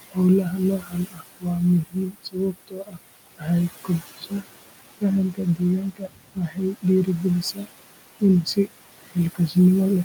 holaha nocan ah waa muhim sabato ah waxay kobcisa fahanka deganka waxay nah dirigalisa ini sii xilkas nimole